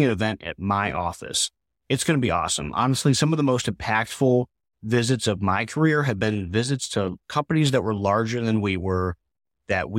an event at my office. It's going to be awesome. Honestly, some of the most impactful visits of my career have been visits to companies that were larger than we were that we